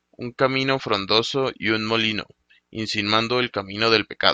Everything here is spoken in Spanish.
un camino frondoso y un molino, insinuando el camino del pecado.